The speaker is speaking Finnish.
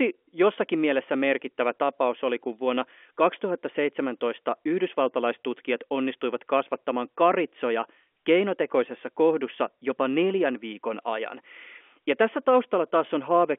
jossakin mielessä merkittävä tapaus oli, kun vuonna 2017 yhdysvaltalaistutkijat onnistuivat kasvattamaan karitsoja keinotekoisessa kohdussa jopa neljän viikon ajan. Ja tässä taustalla taas on haave